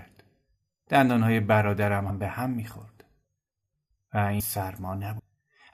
دندانهای برادرم هم به هم میخورد. و این سرما نبود.